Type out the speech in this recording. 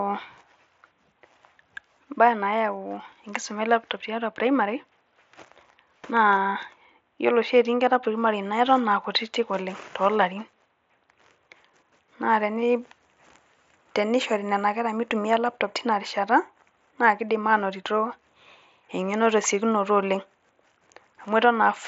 mbaa nayau enkisuma e laptop tiatua primari naa iyiolo oshi etii nkera primari naa eton a kutitik oleng' to larin naa tenishori nena kera mitumia laptop tina rishata naa kidim anotito eng'eno tesiokinoto oleng' amu eton a